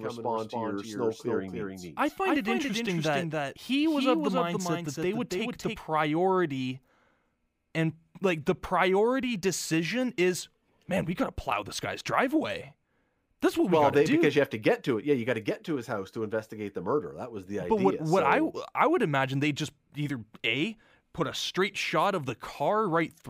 come and respond to your snow clearing needs i find it interesting that he was of the mindset that they would take the priority and like the priority decision is man we gotta plow this guy's driveway that's what we well, they, do. because you have to get to it. Yeah, you got to get to his house to investigate the murder. That was the idea. But what, what so. I I would imagine they just either a put a straight shot of the car right